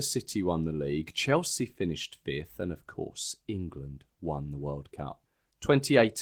City won the league, Chelsea finished fifth, and of course, England won the World Cup. 2018,